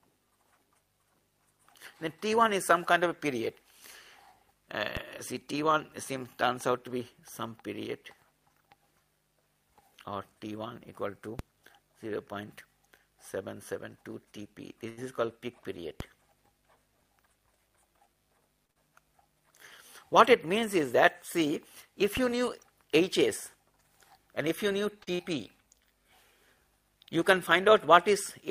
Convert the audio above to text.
Then T1 is some kind of a period. Uh, see T1 seems turns out to be some period or T1 equal to 0.772 TP. This is called peak period. What it means is that see if you knew HS and if you knew TP you can find out what is